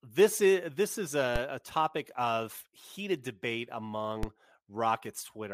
this is this is a, a topic of heated debate among Rockets Twitter.